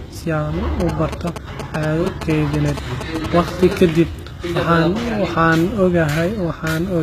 si aan u barto caado keydineed. Waqti ka dib, waxaan